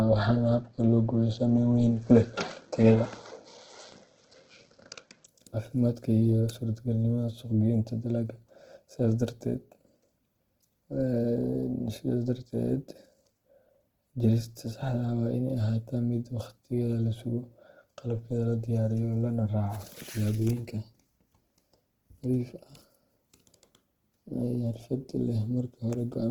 waxaana habka loo gooyo saameyn weyn ku leh tayada, caafimaadka, iyo suurtagalnimada suuq-geynta dalagga. Sidaas darteed, jarista saxda ah waa inay ahaataa mid waqtigeeda la sugo, qalabkeeda la diyaariyo, lana raaco tallaabooyin nadiif iyo xirfad leh. Marka hore,